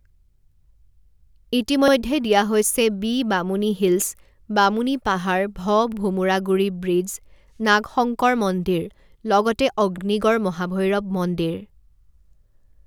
ইতিমধ্যে দিয়া হৈছে বি বামুণী হিলছ বামুণী পাহাৰ ভ ভোমোৰাগুৰি ব্ৰিডজ নাগশংকৰ মন্দিৰ লগতে অগ্নিগড় মহাভৈৰৱ মন্দিৰ